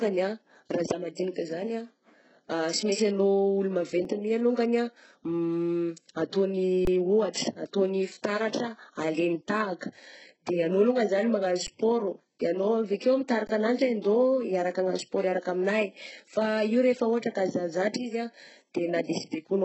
longany ah raha aza madinika zany ah sy maisy anao olo maventy my alongany ah ataony ohatra, ataony fitaratra alaigny tahaka, de anao longany zany magnano sport de anao avy akeo mitarika ananjy hoe ndao hiaraka hanao sport hiraka aminahy eh, fa io rehefa ohatra ka zazatra izy ah, de na sy baikonao